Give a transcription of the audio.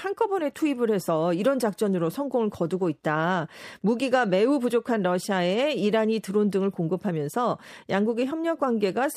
한꺼번에 투입을 해서 이런 작전으로 성공을 거두고 있다. 무기가 매우 부족한 러시아에 이란이 드론 등을 공급하면서 양국의 협력 관계가